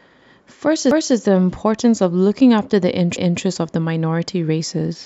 first is the importance of looking after the interest of the minority races